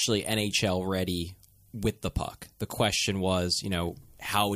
NHL ready with the puck. The question was, you know, how would